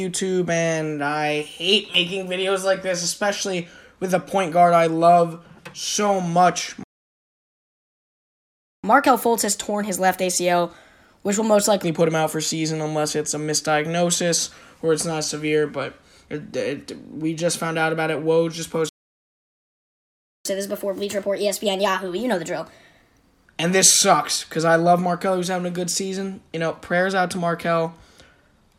YouTube, and I hate making videos like this, especially with a point guard I love so much. Markelle Fultz has torn his left ACL, which will most likely put him out for season unless it's a misdiagnosis or it's not severe, but it, it, we just found out about it. Woj just posted this before Bleacher Report, ESPN, Yahoo, you know the drill. And this sucks, because I love Markelle, who's having a good season. You know, prayers out to Markelle.